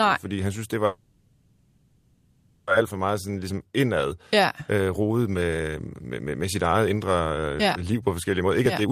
Nej. fordi han synes, det var alt for meget sådan ligesom indad, ja. øh, rodet med, med, med sit eget indre øh, ja. liv på forskellige måder. Ikke, at ja. det er